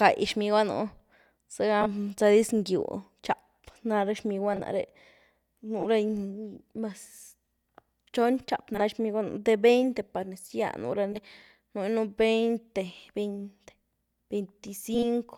gai zmigwa nú, zëga zadis ngýw, tcháp ná ra xmigwa náreh, núra, mëz txon cháp na xmigwa, de veinte par nezgýa nú rany, nú ni nú veinte, veinte, veinticinco,